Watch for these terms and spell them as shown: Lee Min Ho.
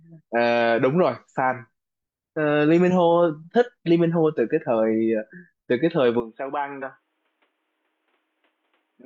ờ, đúng rồi, fan. Ờ, Lee Min Ho, thích Lee Min Ho từ cái thời ờ, từ cái thời vườn sao băng cơ. Ừ.